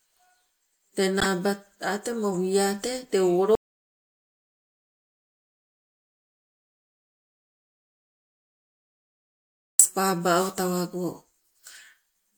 tee naaba ah tee mo wia tee teu ule paba o tawango.